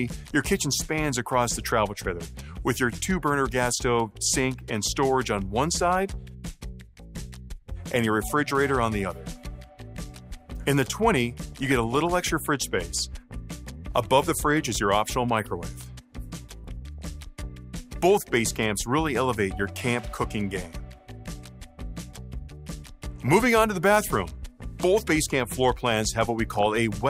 your kitchen spans across the travel trailer with your two burner gas stove, sink, and storage on one side and your refrigerator on the other. In the 20, you get a little extra fridge space. Above the fridge is your optional microwave. Both Basecamps really elevate your camp cooking game. Moving on to the bathroom. Both Basecamp floor plans have what we call a